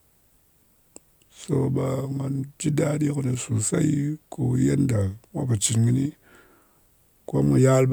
So ɓe mu jɨ dadi kɨnɨ sosey. Ko yenda mwa po cɨn kɨni. Ko mu yal